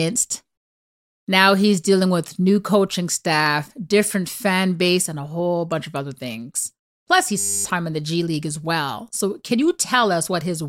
now he's dealing with new coaching staff, different fan base, and a whole bunch of other things. Plus, he time in the G League as well. So, can you tell us what his